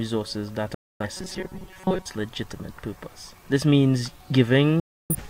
resources that necessary for its legitimate purpose. This means giving